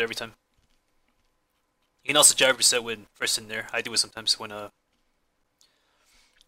every time. You can also jab reset when first in there. I do it sometimes when uh,